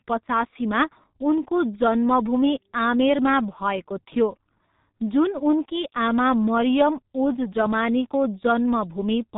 पचासीमा उनको जन्मभूमि आमेरमा भएको थियो जुन उनकी आमा मरियम उज जमानीको जन्मभूमि